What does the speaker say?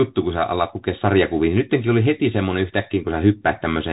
juttu, kun sä alat lukea sarjakuvia. Niin nyttenkin oli heti semmoinen yhtäkkiä, kun sä hyppäät tämmöiseen